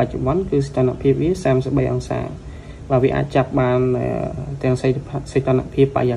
ច្ចុប្បន្នគឺសីតនភាពវា33អង្សា បាទវាអាចចាប់បានទាំងសីតសីតនភាពបរិយា